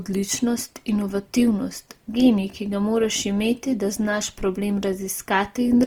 odličnost, inovativnost, genij, ki ga moraš imeti, da znaš problem raziskati in